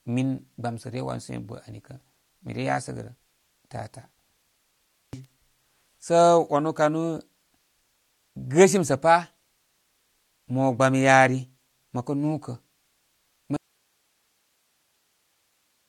min min gbamsə re wanu sə mi bə' ani kə' mi re yasəgərə tata. Sə wanu kanu gəsimi sə pabar. Mo gbami, yari, mə kə nūkə, mə